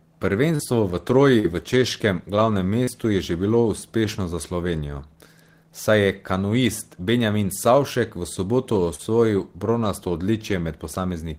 Prvenstvo v Troji v češkem glavnem mestu je že bilo uspešno za Slovenijo, saj je kanuist Benjamin Savšek v soboto osvojil bronasto odličje med posamezniki.